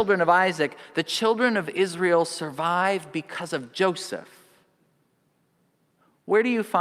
of Isaac, the children of Israel survive because of Joseph. Where do you